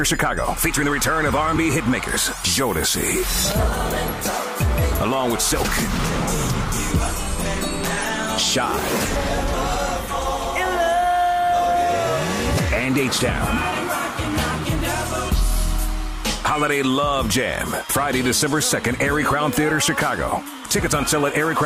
Chicago, featuring the return of R&B hitmakers Jodeci, along with Silk, Shai, and H-Town. Holiday Love Jam, Friday, December 2nd, Arie Crown Theater, Chicago. Tickets on sale at Arie